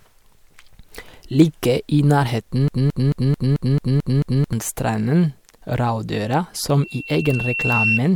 Like i nærheten sandstranden Raudøra som i egenreklamen